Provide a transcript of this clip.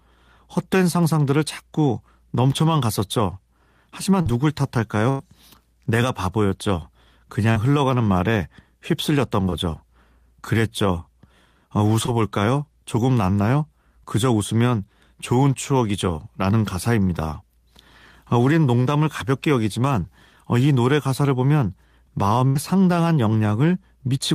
헛된 상상들을 자꾸 넘쳐만 갔었죠. 하지만 누굴 탓할까요? 내가 바보였죠. 그냥 흘러가는 말에 휩쓸렸던 거죠. 그랬죠. 어, 웃어볼까요? 조금 낫나요? 그저 웃으면 좋은 추억이죠. 라는 가사입니다. 어, 우린 농담을 가볍게 여기지만 어, 이 노래 가사를 보면 마음에 상당한 영향을 미치고